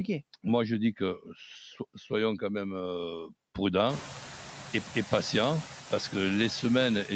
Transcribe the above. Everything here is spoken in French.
compliqué. Moi, je dis que soyons quand même prudents et, et patients parce que les semaines et